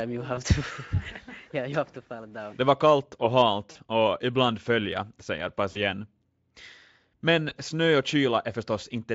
you have to, yeah, you have to fall down. Det var kallt och halt och ibland följa, säger Pasien. Men snö och kyla är förstås inte